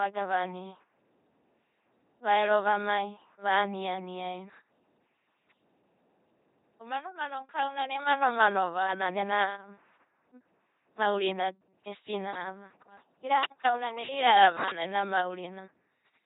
vagavania, va'ero vamai va'aniani. Manomano na kauna e manomano a'anana ena maurina e sina'ava, ko ira'ana kaunana e'ira'ava a'ana ena maurina